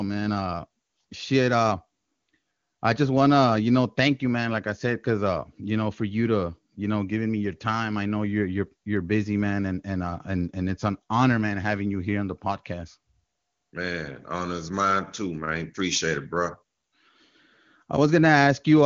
man. Uh, shit. Uh, I just wanna, you know, thank you, man. Like I said, cause uh, you know, for you to, you know, giving me your time. I know you're you're you're busy, man, and and uh, and and it's an honor, man, having you here on the podcast. Man, honor's mine too, man. Appreciate it, bro. I was gonna ask you.